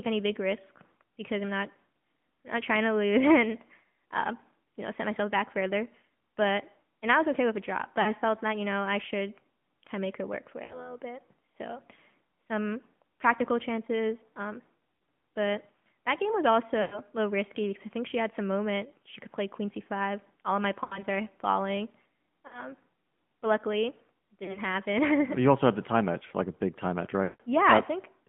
any big risks because I'm not I'm not trying to lose and uh, you know, set myself back further. But and I was okay with a drop, but felt that, you know, I should kind of make her work for it bit. So some practical chances. Um, but that game was also a little risky because I think she had some moment she could play queen c5. All of my pawns are falling. Um, but luckily, mm. happen. but you also had the time edge, like a big time edge, right? Yeah, that, I think